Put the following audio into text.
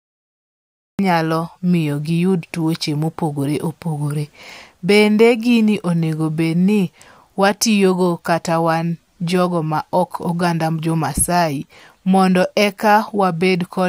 manyalo miyo giyud tuoche mopogre opogre. Bende gini onego bedni watiyogo kata wan jogo ma ok oganda jo Maasai mondo eka wabed kod